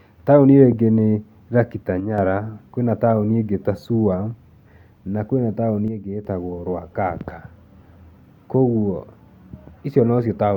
Taũni iyo ingĩ nĩ Lokitanyala, kwina taũni ĩngĩ ta Suam na kwina taũni ĩngĩ ĩtagwo Lwakhakha. Kogũo icio no cio taũni